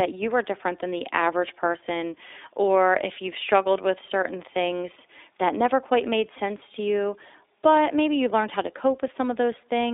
that you are different than the average person, or if you've struggled with certain things that never quite made sense to you, but maybe you learned how to cope with some of those things.